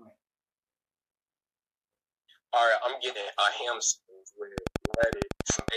All right, I'm getting a ham sandwich with lettuce,